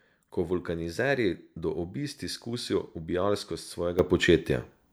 Ko vulkanizerji do obisti skusijo ubijalskost svojega početja.